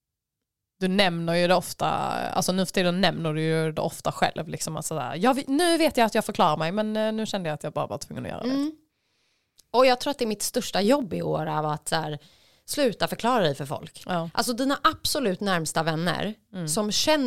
du nämner ju det ofta, alltså nu för tiden nämner du ju det ofta själv. Liksom, alltså där, jag, nu vet jag att jag förklarar mig men eh, nu kände jag att jag bara var tvungen att göra det. Mm. Och jag tror att det är mitt största jobb i år av att så sluta förklara dig för folk. Ja. Alltså dina absolut närmsta vänner mm. som känner